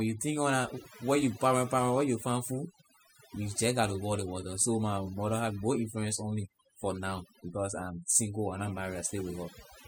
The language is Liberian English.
you think on that where you pass round pass round where you will find food you just got to haul the water so my mother have more influence on me for now because I'm single I na married I stay with her